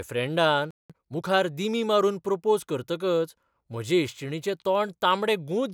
बॉयफ्रेंडानं मुखार दिमी मारून प्रोपोज करतकच म्हजे इश्टीणीचें तोंड तामडेंगुंज